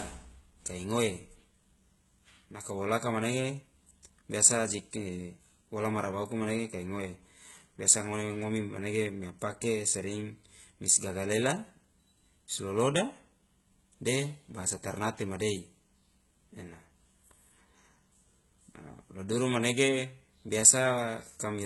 kai ngoe, nako wolaka manege biasa aji wola ma rabaka manege kai ngoe biasa ngone ngomi manege mia pake sering mi si gagalela, si loloda, de bahasa tarnate madei nena, lo duru manege biasa ka mi